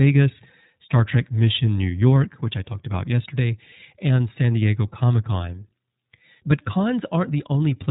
Vegas, Star Trek Mission New York, which I talked about yesterday, and San Diego Comic Con. But cons aren't the only